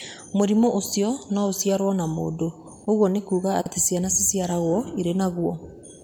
Mũrimũ ũcio nĩ ũciaragwo na mũndũ, ũguo nĩ kuuga atĩ ciana ciciaragwo irĩ naguo.